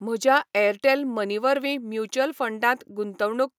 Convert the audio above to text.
म्हज्या Airtel money वरवीं mutual फंडांत गुंतवणूक